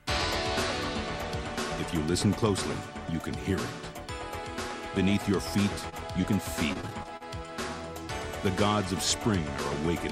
If you listen closely, you can hear it. Beneath your feet, you can feel it. The gods of spring are awakening.